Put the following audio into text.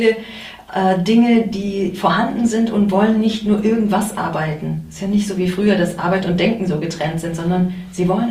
äh, Dinge, die vorhanden sind und wollen nicht nur irgendwas arbeiten. Es ist ja nicht so wie früher, dass Arbeit und Denken so getrennt sind, sondern sie wollen